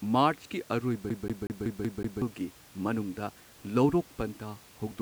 ꯃꯥꯔꯆꯀꯤ ꯑꯔꯣꯏꯕ ꯆꯌꯣꯜꯒꯤ ꯃꯅꯨꯡꯗ ꯂꯧꯔꯣꯛ ꯄꯟꯊꯥ